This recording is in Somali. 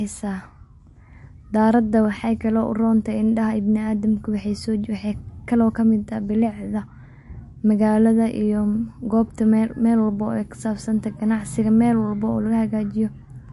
qurxiisa daarada waxakale oy urontahay indha ibni adamka waxa kale oo kamid ah bilicda magaalada iyo gobta mel walbo ay kasabsante, ganacsiga mel walbo oo lagahagjiyo